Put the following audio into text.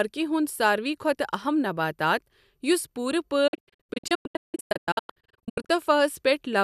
پارکہِ ہُنٛد ساروٕے کھۄتہٕ اَہَم نباتات یُس پوٗرٕ پٲٹھۍ پچمرہی سطح مرتفعَس پٮ۪ٹھ